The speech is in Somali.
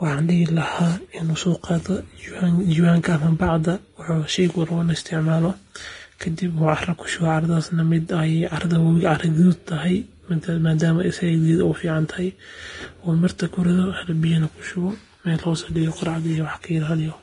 waxaa dilahaa in u soo qaadato juyuwaan kaa ama bacda wuxuu shay guur u isticmaalo ka dib waa caara ku shuba caaradas namid ba caarda woobi geydud ahaa igu tahay maadaama isaga iyo fiican tahay. Wana marta kordhow haddii biyano ku shubo meel hoose dhiigo quraacadii xaqiimaha liyo.